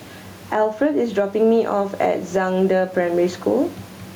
Alferd is dropping me off at Zhangde Primary School